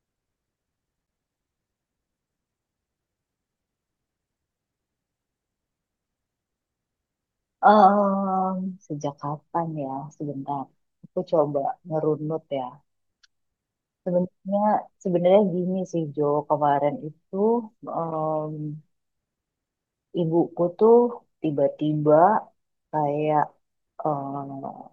Em, sejak kapan ya? Sebentar. Aku coba ngerunut ya. Sebenarnya sebenarnya gini sih Jo, kemarin itu em, ibuku tuh tiba-tiba kayak em,